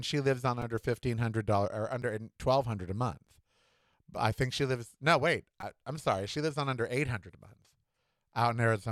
she lives on under fifteen hundred dollars or under twelve hundred a month. I think she lives. No, wait. I, am sorry. She lives on under eight hundred a month, out in Arizona,